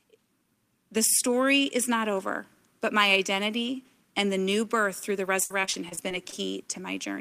The story is not over, but my identity and the new birth through the resurrection has been a key to my journey.